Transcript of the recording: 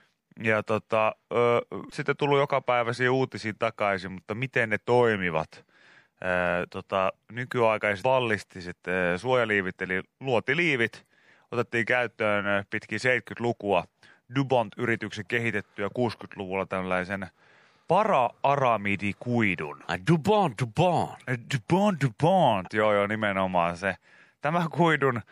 Ja tota, sitten tullut jokapäiväisiin uutisiin takaisin, mutta miten ne toimivat – tota, nykyaikaiset ballistiset ää, suojaliivit, eli luotiliivit, otettiin käyttöön pitkin 70-lukua Dubont-yrityksen kehitettyä 60-luvulla tällaisen para-aramidikuidun. Dubont, Dubont. Dubont, Dubont, Joo, joo, nimenomaan se. Tämä kuidun,